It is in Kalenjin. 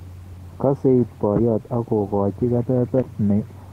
Kaseiit boyot ak ko gaji keberber